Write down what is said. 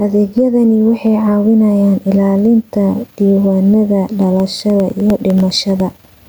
Adeegyadani waxay caawiyaan ilaalinta diiwaannada dhalashada iyo dhimashada.